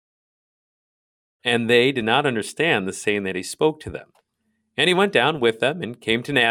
house? And they did not understand the saying that he spoke to them. And he went down with them and came to